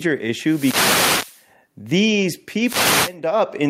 issue because these people end up in